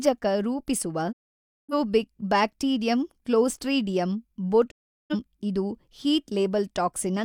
ಬೀಜಕ ರೂಪಿಸುವ aerobic bacterium Clostridium botulinum ಇದು ಹೀಟ್ ಲೇಬಲ್ ಟಾಕ್ಸಿನ್